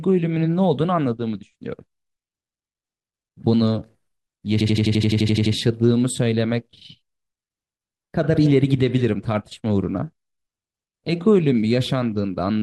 ego ölümünün ne olduğunu anladığımı düşünüyorum. Bunu yaşadığımı söylemek kadar ileri gidebilirim tartışma uğruna. Ego ölümü yaşandığında,